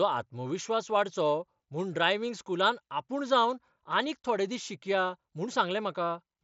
आत्मविस्वास वाडचो म्हूण ड्रायव्हिंग स्कुलान आपूण जावन आनीक थोडे दीस शिकया म्हूण सांगलें म्हाका,